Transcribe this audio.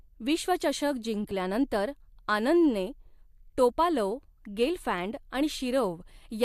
विश्वचषक जिंकल्यानंतर, आनंदने टोपालोव, गेलफँड आणि शिरोव्ह